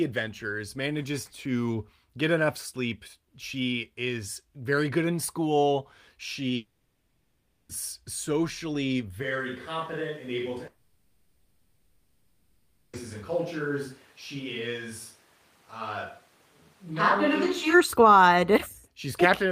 adventures, manages to get enough sleep. She is very good in school. She is socially very competent and able to places and cultures. She is uh captain only... of the cheer squad. She's captain